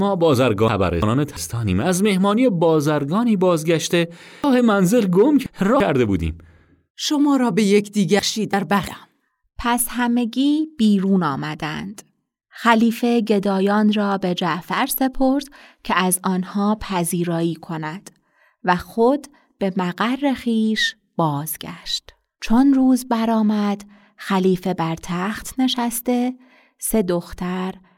ما بازرگانان تبرستانیم از مهمانی بازرگانی بازگشته راه منزل گم کرده بودیم شما را به یکدیگر بخشیدم پس همگی بیرون آمدند. خلیفه گدایان را به جعفر سپرد که از آنها پذیرایی کند و خود به مقر خیش بازگشت. چون روز برآمد خلیفه بر تخت نشسته سه دختر